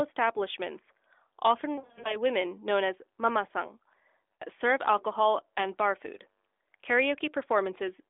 establishments, often run by women known as mamasang, that serve alcohol and bar food. Karaoke performances